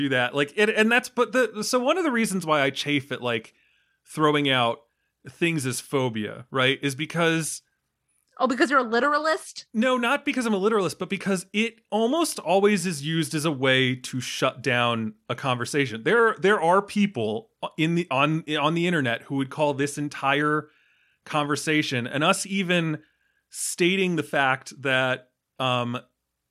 that. Like, it, and that's but the so one of the reasons why I chafe at like throwing out things as phobia, right, is because. Oh, because you're a literalist? No, not because I'm a literalist, but because it almost always is used as a way to shut down a conversation. There, there are people in the on on the internet who would call this entire conversation and us even stating the fact that um,